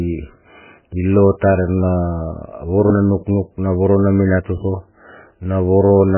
I lotar navorona nuk nuk na varo na minat toto na voro na